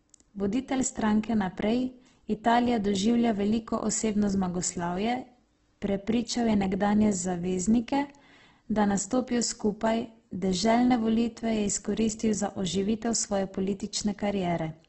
Voditelj stranke Naprej, Italija doživlja veliko osebno zmagoslavje, prepričal je nekdanje zaveznike, da nastopijo skupaj, deželne volitve je izkoristil za oživitev svoje politične kariere.